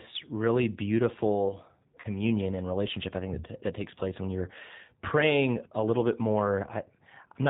this really beautiful communion and relationship I think that, t- that takes place when you're praying a little bit more. I, am